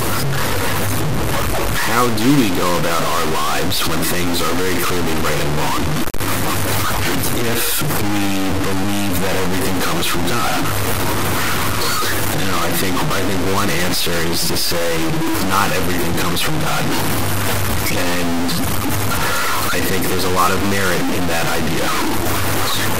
how do we go about our lives when things are very clearly right and wrong if we believe that everything comes from god you know i think i think one answer is to say not everything comes from god and i think there's a lot of merit in that idea